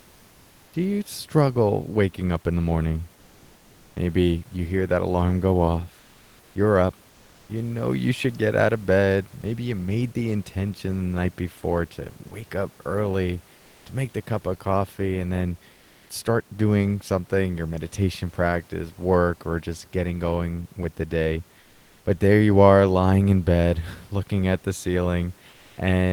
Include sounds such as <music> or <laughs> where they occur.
do you struggle waking up in the morning? Maybe you hear that alarm go off. You're up. You know you should get out of bed. Maybe you made the intention the night before to wake up early to make the cup of coffee and then start doing something, your meditation practice, work, or just getting going with the day. But there you are lying in bed, <laughs> looking at the ceiling, and